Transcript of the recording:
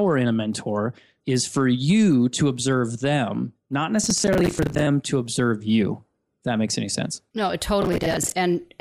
in a mentor is for you to observe them not necessarily for them to observe you that makes any sense no it totally does and